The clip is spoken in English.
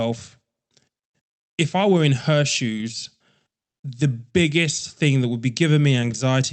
myself, if I were in her shoes, the biggest thing that would be giving me anxiety